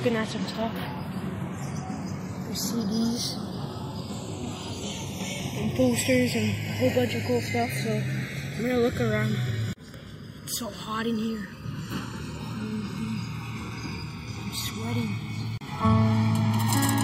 looking at some stuff. There's CDs. And posters and a whole bunch of cool stuff. So I'm gonna look around. It's so hot in here. Holy, I'm sweating. Um,